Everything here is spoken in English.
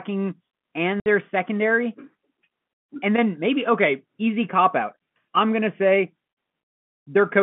and their secondary. And then maybe okay, easy cop out. I'm gonna say their